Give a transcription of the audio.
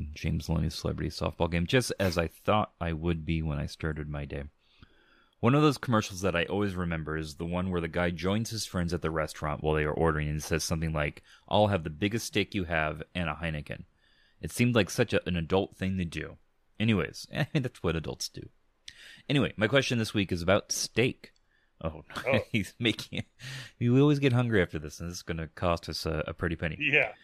James Loney's celebrity softball game, just as I thought I would be when I started my day. One of those commercials that I always remember is the one where the guy joins his friends at the restaurant while they are ordering and says something like, I'll have the biggest steak you have and a Heineken. It seemed like such a, an adult thing to do. Anyways, that's what adults do. Anyway, my question this week is about steak. Oh, oh. he's making it. We always get hungry after this, and this is going to cost us a, a pretty penny. Yeah.